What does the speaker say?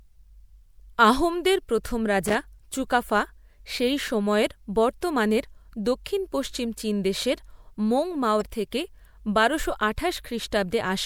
আহোমদের প্রথম রাজা চুকাফা সেই সময়ের বর্ত্তমানের দক্ষিণ পশ্চিম চীনদেশের মৌঙ মাও থেকে বারোশো আঠাশ খ্রিষ্টাব্দে